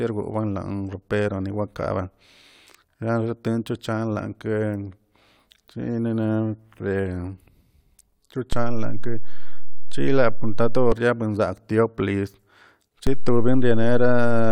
nchirbol lan ropero labakaban rantotencho chal gue chin nanal chochanlakə chila puntadoryaa nzakꞌ tioplis, chibto benrianera